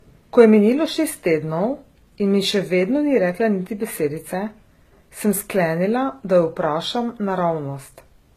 Ko je minilo šest tednov in mi še vedno ni rekla niti besedice, sem sklenila, da jo vprašam naravnost.